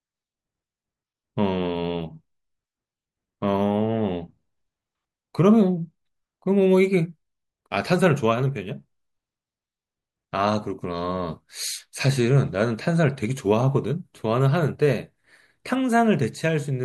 어, 어, 그러면, 그럼 뭐, 뭐 이게, 아, 탄산을 좋아하는 편이야? 아, 그렇구나. 사실은 나는 탄산을 되게 좋아하거든? 좋아는 하는데, 탕산을 대체할 수 있는